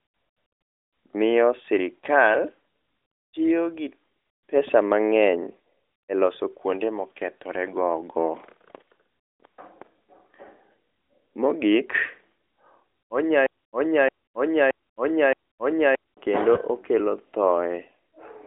mio sirikal tio gi pesa mang'eny e loso kwonde mokethore gogo. Mogik, onyayo kendo okelo thoe.